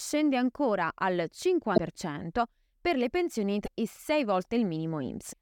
scende ancora al 53% per le pensioni tra e 6 volte il minimo IMSS